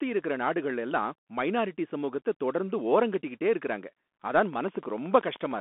சுத்தியிருக்கிற நாடுகள்ள எல்லாம் மைனாரிட்டி சமூகத்த தொடர்ந்து ஓரங்கட்டிட்டே இருக்காங்க, அதான் மனசுக்கு ரொம்ப கஷ்டமா